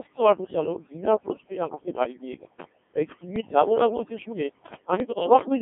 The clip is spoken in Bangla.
অটো চালক বিনা প্রশ্নে আমাকে বাড়ি নিয়ে গেছে, তাই তুমি যাব না বলছ শুনে আমি তো অবাক হয়ে